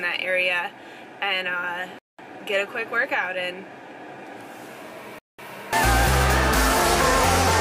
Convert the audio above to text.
that area and uh, get a quick workout in.